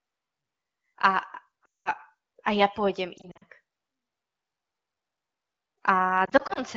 A, a ja pôjdem inak. A dokonca